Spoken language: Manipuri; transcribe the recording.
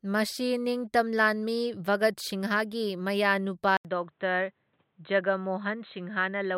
ꯃꯁꯤ ꯅꯤꯡꯇꯝ ꯂꯥꯟꯃꯤ ꯚꯒꯠ ꯁꯤꯡꯍꯒꯤ ꯃꯌꯥꯅꯨꯄꯥ ꯗꯣꯛꯇꯔ ꯖꯒꯃꯣꯍꯟ ꯁꯤꯡꯍꯅ